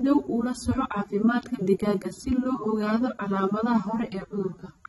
dhow ula soco caafimaadka digaagga si loo ogaado calaamadaha hore ee cudurka.